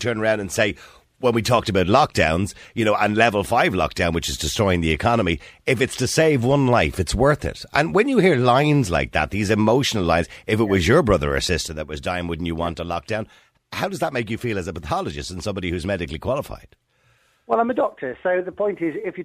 turn around and say, when we talked about lockdowns, you know, and level five lockdown, which is destroying the economy, if it's to save one life, it's worth it. And when you hear lines like that, these emotional lines, if it was your brother or sister that was dying, wouldn't you want a lockdown? How does that make you feel as a pathologist and somebody who's medically qualified? Well, I'm a doctor, so the point is, if you're